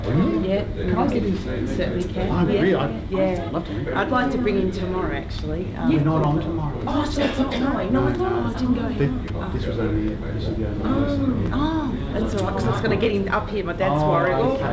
Oh, yeah. Can I get in? Certainly can. Oh, yeah. Really? I, yeah. Love to. I'd like to bring in tomorrow, actually. Um, You're not on tomorrow. Oh, so it's not tomorrow. No, I thought I didn't go ahead. This was only, this the only. oh, that's all right, because I was going to get him up here. My dad's oh, worried. Oh, okay.